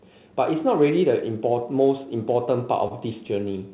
but it's not really the most important part of this journey